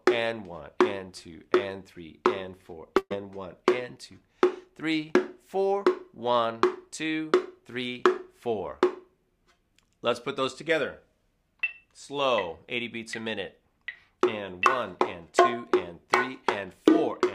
and one, and two, and three, and four, and one, and two, three, four, one, two, three, four. Let's put those together. Slow, 80 beats a minute. And one, and two, and three, and four,